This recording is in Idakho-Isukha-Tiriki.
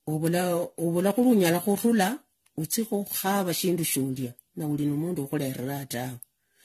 uvurakhuri unyara khurula ukhara shindu sharia na ulimundu ukhuleraa tawe.